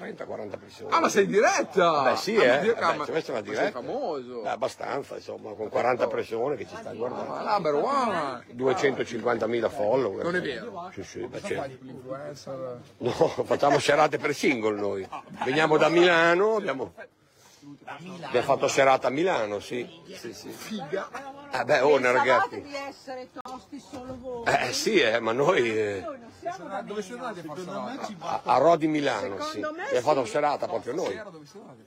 30, 40 persone. Ah, ma sei in diretta! Beh, sì, ah, eh. Dio, Vabbè, questa è una diretta. Ma sei famoso. Eh, abbastanza, insomma, con 40 persone che ci stanno ah, guardando. Ma number one! 250.000 follower. Non è vero? Sì, sì, ma c'è. Certo. No, facciamo serate per single noi. Ah, Veniamo da Milano, abbiamo... Abbiamo fatto serata a Milano, sì. sì, sì. Figa. Eh beh, oh, ragazzi. di essere tosti solo voi. Eh sì, eh, ma noi... Eh, dove siete andati a, a, a Rodi Milano, sì. Secondo me Abbiamo fatto serata proprio noi. A